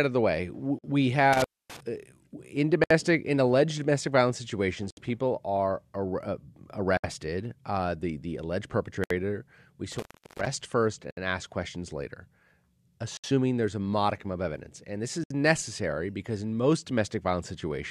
out of the way. We have in domestic in alleged domestic violence situations, people are ar- uh, arrested. Uh, the the alleged perpetrator, we sort arrest first and ask questions later, assuming there's a modicum of evidence. And this is necessary because in most domestic violence situations,